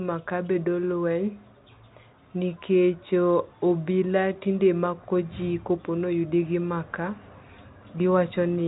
makaa bedo lweny nikech o obila tinde mako jii kopo ni oyudi gi makaa giwacho ni